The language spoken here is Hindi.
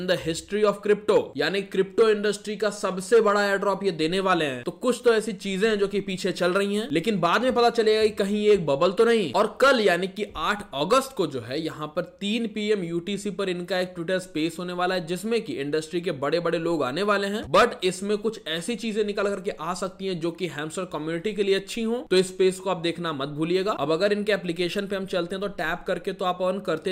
द हिस्ट्री ऑफ क्रिप्टो यानी क्रिप्टो इंडस्ट्री का सबसे बड़ा एयरड्रॉप ये देने वाले हैं तो कुछ तो ऐसी चीजें हैं जो कि पीछे चल रही हैं लेकिन बाद में पता चलेगा कि कहीं एक बबल तो नहीं और कल यानी कि 8 अगस्त को जो है यहाँ पर 3 पी एम पर इनका एक ट्विटर स्पेस होने वाला है जिसमें कि इंडस्ट्री के बड़े बड़े लोग आने वाले हैं बट इसमें कुछ ऐसी चीजें निकल करके आ सकती है जो की हेमस्टर कम्युनिटी के लिए अच्छी हो तो इस स्पेस को आप देखना मत भूलिएगा अब अगर इनके एप्लीकेशन पे हम चलते हैं तो टैप करके तो आप ऑन करते